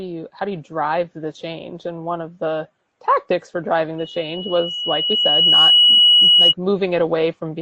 you how do you drive the change and one of the tactics for driving the change was like we said not like moving it away from